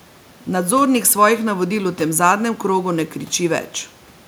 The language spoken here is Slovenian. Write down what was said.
Nadzornik svojih navodil v tem zadnjem krogu ne kriči več.